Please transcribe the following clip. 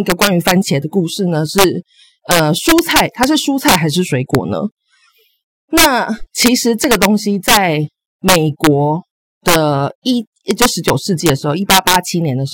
个关于番茄的故事呢？是，呃，蔬菜它是蔬菜还是水果呢？那其实这个东西在美国的一就十九世纪的时候，一八八七年的时